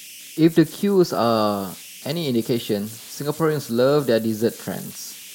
if the queues are any indication Singaporeans love their dessert trends